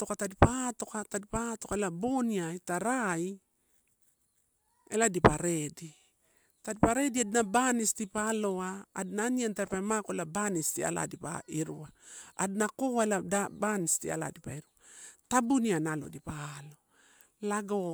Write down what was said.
atoka, tadipa atoka, tadipa atoka ela boniai ta rai ela dipa redi, tadipa redi adina banisi dipa aloa, adina aniani tape mako ela banis tialai dipa irua, adi na koa ela banis tialai dipa irua. Tabuniai nalo dipa alo, lago